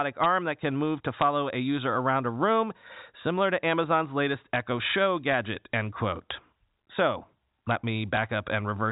arm that can move to follow a user around a room, similar to Amazon's latest Echo Show gadget, end quote. So, let me back up and reverse